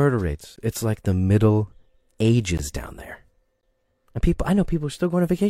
murder rates. It's like the Middle Ages down there. And people, I know people are still going on vacation